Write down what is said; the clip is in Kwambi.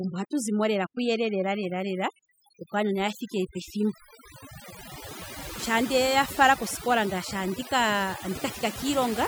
ohatu zimo kuyele lela lela, opo aanona ya thike pethimbo, shaa ndey fala kosikola ngaye tehi kiilonga,